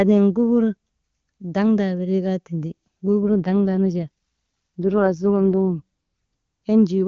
baaden gugur daŋdaa wirii kaa tindi, gugur daŋdaa nu jaa, dur nu wasik gin ndoŋun enjii